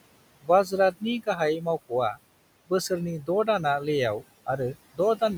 वाजरातनि गाहाय मावख'आ बोसोरनि द' दानआ लेहआव आरो द' दाननि